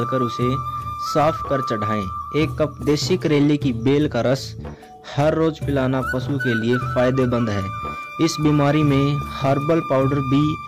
डालकर उसे साफ कर चढ़ाएं एक कप देसी करेले की बेल का रस हर रोज पिलाना पशु के लिए फायदेमंद है इस बीमारी में हर्बल पाउडर